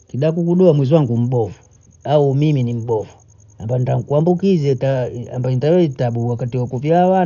kibaku kudoa mwezi wangu mbovu au mimi ni mbovu anda ntakuambukize taya amba intahu itabu wakati wa kuvyaa wana